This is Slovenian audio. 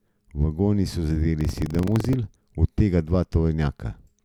Vagoni so zadeli sedem vozil, od tega dva tovornjaka.